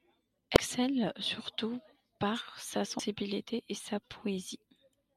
excelle surtout par sa sensibilité et sa poésie.